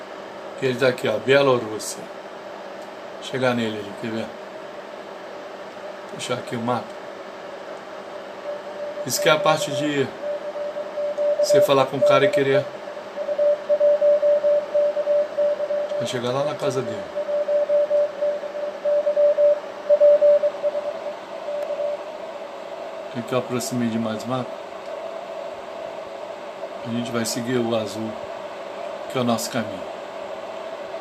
E ele tá aqui, ó, Bielorrússia. Chegar nele ali, quer ver? Puxar aqui o mapa. Isso que é a parte de você falar com o cara e querer Vai chegar lá na casa dele. Tem que eu aproximei de mais mapa. A gente vai seguir o azul, que é o nosso caminho.